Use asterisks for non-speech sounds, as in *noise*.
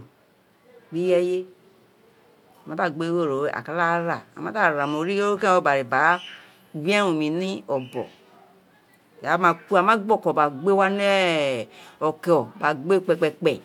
gbé irẹye, mo mada gbe ghoro aka da ra, a ma da ra mo ri ogho kẹrẹnfọ gba ra gbé erun mi ni obon, ira ma to aghan ma gba oko ko wa ni *hesitation* oko gba gbé kpe kpe kpe